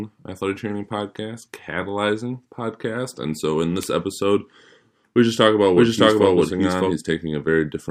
athletic training podcast, Catalyzing Podcast. And so, in this episode, we just talk about what he's focusing on. He's taking a very different